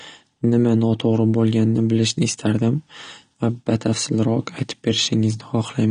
nima noto'g'ri bo'lganini bilishni istardim va batafsilroq aytib berishingizni xohlayman.